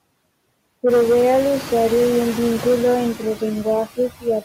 Provee al usuario de un vínculo entre lenguajes y